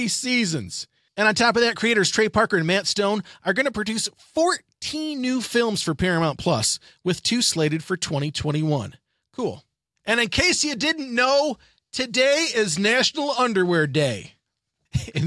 seasons. And on top of that, creators Trey Parker and Matt Stone are going to produce 14 new films for Paramount Plus, with two slated for 2021. Cool. And in case you didn't know, today is National Underwear Day.